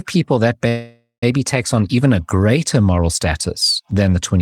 people, that baby takes on even a greater moral status than the